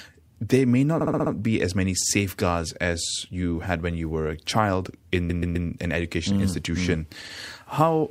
there may not be as many safeguards as you had when you were a child in an education mm, institution. Mm. How